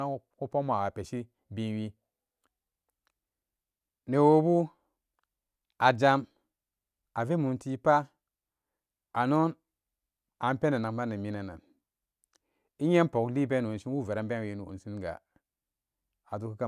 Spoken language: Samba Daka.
ku pokman waa pesti binwi newobu ajam avimum tii paa anon anpenden nakmani minanan innye in pokinlibe noni shin inwuk veran penwe noni shin gaa azugu kaga